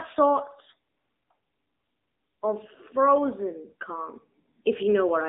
sort of frozen calm, if you know what I